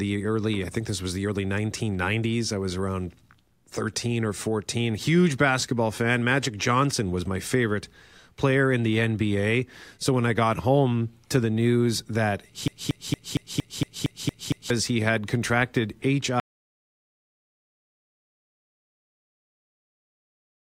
the early, I think this was the early 1990s. I was around 13 or 14, huge basketball fan. Magic Johnson was my favorite player in the NBA. So when I got home to the news that he because he had contracted HIV,